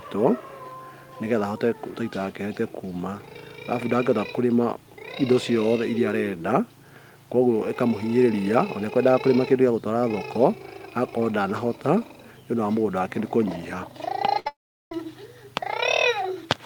title, ni getha title yake ĩhote kuma. arabu ndangĩhota kũrĩma indo ciothe iria arenda, kogwo ĩkamũhinyĩrĩria, ona ekwendaga kũrĩma kĩndũ gĩa gũtwara thoko, agakorwo ndanahota nĩundũ wa mũgũnda wake kũnyiha.